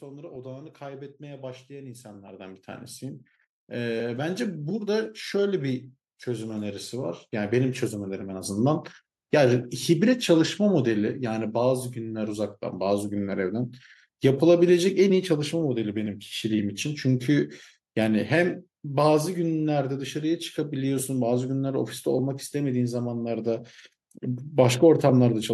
sonra odağını kaybetmeye başlayan insanlardan bir tanesiyim. Ee, bence burada şöyle bir çözüm önerisi var. Yani benim çözüm önerim en azından. Yani hibrit çalışma modeli yani bazı günler uzaktan bazı günler evden yapılabilecek en iyi çalışma modeli benim kişiliğim için. Çünkü yani hem bazı günlerde dışarıya çıkabiliyorsun bazı günler ofiste olmak istemediğin zamanlarda başka ortamlarda